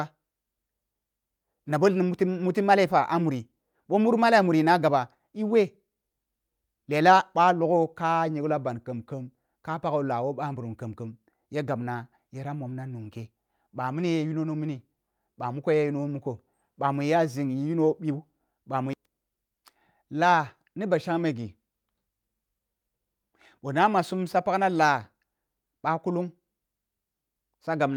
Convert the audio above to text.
ba na ɓoh muti boh muti malleh fa ah muri boh mur malleh ah mun na gaba i weh lela ɓah loghe ka ka yugla ban khem-khem ka pagho lah woh ɓan nburum khem-khem ya jabna yara momna nunghe ɓa mini ya nunu mini ba muko ya yuno muko ba mu ya zing yino ɓiu bama lah ni ba shangme ghi boh na ma sun sa pagna lah ba kulung sa